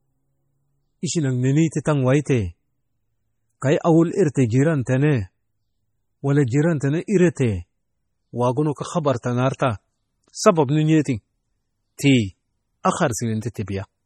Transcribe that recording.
Ichi nak nenii ta taŋ waytee, kay awul wirtee, jiiran tenee, wala jiiran tenee iretee waagunu kaa habar tanartan, sabab nu n̰ee tiŋ, tii ahar siŋen ti tibiya